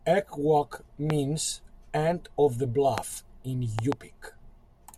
"Ekwok" means "end of the bluff" in Yupik.